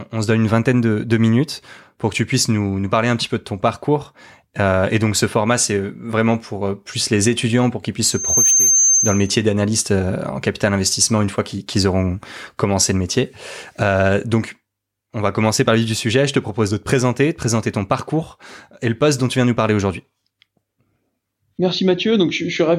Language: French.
on, se donne une vingtaine de, minutes pour que tu puisses nous, nous, parler un petit peu de ton parcours. Euh, et donc ce format, c'est vraiment pour plus les étudiants, pour qu'ils puissent se projeter dans le métier d'analyste en capital investissement une fois qu'ils auront commencé le métier. donc on va commencer par le du sujet. Je te propose de te présenter, de présenter ton parcours et le poste dont tu viens nous parler aujourd'hui. Merci Mathieu, donc je, suis ravi